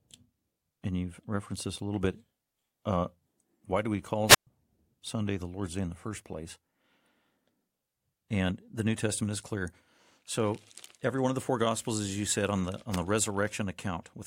and you've referenced this a little bit. Uh, why do we call Sunday the Lord's Day in the first place? And the New Testament is clear. So every one of the four Gospels, as you said, on the on the resurrection account, without